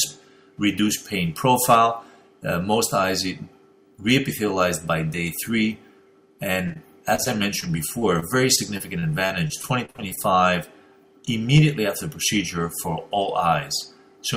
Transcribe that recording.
reduced pain profile. Uh, most eyes reepithelialized by day three, and as I mentioned before, a very significant advantage, 2025, immediately after the procedure for all eyes. So